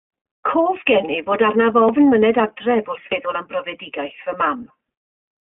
Cof gennyf fod arnaf ofn myned adref wrth feddwl am brofedigaeth fy mam.